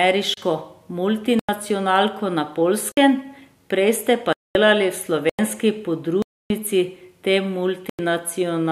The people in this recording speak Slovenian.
ameriško multinacionalko na Poljskem, prej ste pa delali v slovenski podružnici te multinacionalke.